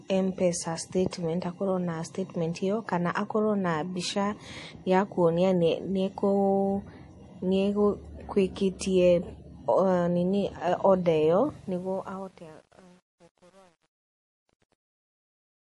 Mpesa statement, akorwo na statement ĩyo, kana akorwo na mbica ya kwonania nĩegũikĩtie order ĩyo nĩ guo ahite gũkorwo agĩteithio.